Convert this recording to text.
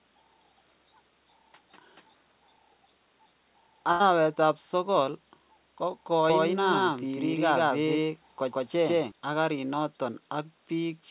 Arawet ap sogol 8: Koinam pirik ap peg kocheng akarinoton ag pik che